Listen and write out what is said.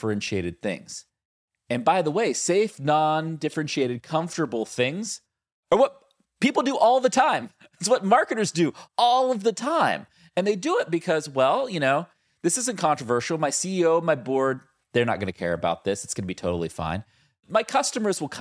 differentiated things. And by the way, safe, non differentiated, comfortable things are what people do all the time. It's what marketers do all of the time. And they do it because, well, you know, this isn't controversial. My CEO, my board, they're not going to care about this. It's going to be totally fine. My customers will